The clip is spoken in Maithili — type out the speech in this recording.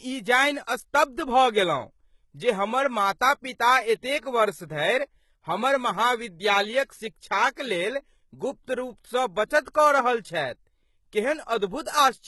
ई जानि स्तब्ध भऽ गेलहुँ जे हमर माता पिता एतेक वर्ष धरि हमर महाविद्यालयक शिक्षाक लेल गुप्त रूपसँ बचत कऽ रहल छथि। केहेन अद्भुत